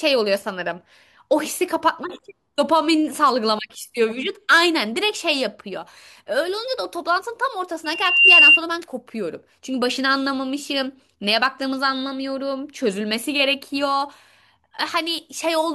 şey oluyor sanırım. O hissi kapatmak için dopamin salgılamak istiyor vücut. Aynen direkt şey yapıyor. Öyle olunca da o toplantının tam ortasındaki artık bir yerden sonra ben kopuyorum. Çünkü başını anlamamışım. Neye baktığımızı anlamıyorum. Çözülmesi gerekiyor. E, Hani şey